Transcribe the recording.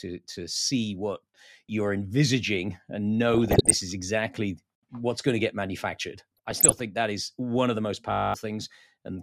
to to see what you're envisaging and know that this is exactly what's going to get manufactured. I still think that is one of the most powerful things, and